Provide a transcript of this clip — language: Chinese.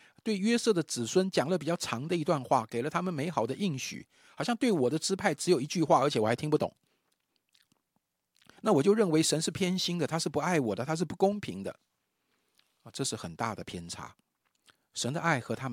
对约瑟的子孙讲了比较长的一段话，给了他们美好的应许，好像对我的支派只有一句话，而且我还听不懂。那我就认为神是偏心的，他是不爱我的，他是不公平的，啊，这是很大的偏差。神的爱和他